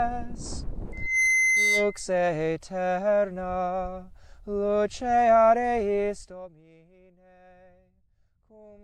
est. Lux aeternam, luce areis Domine, cum